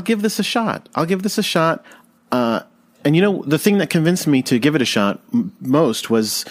give this a shot. I'll give this a shot. Uh, and you know, the thing that convinced me to give it a shot m- most was